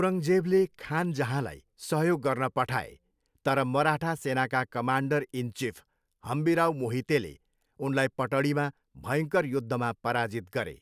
औरङ्गजेबले खान जहाँलाई सहयोग गर्न पठाए तर मराठा सेनाका कमान्डर इन चिफ हम्बिराव मोहितेले उनलाई पटडीमा भयङ्कर युद्धमा पराजित गरे।